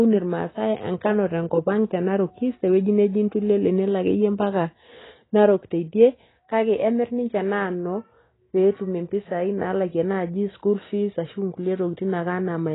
eun irmaasai engano tenkop te Narok East, tewueji neji Intulele nelo akeyie mpaka Narok teidie, kake emirr ninche ena anu, petum impisai nalakie naji school fees, ashu nkulie tokiting' aka anaa